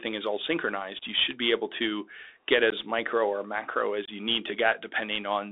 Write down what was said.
is all synchronized you should be able to get as micro or macro as you need to get depending on